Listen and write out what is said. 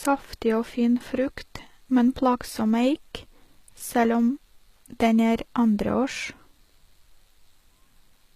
Saftig og fin frukt, men plagsom eik selv om den er andreårs.